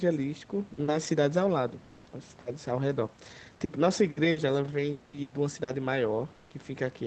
evangelístico nas cidades ao lado, nas cidades ao redor. Tipo, nossa igreja, ela vem de uma cidade maior, que fica aqui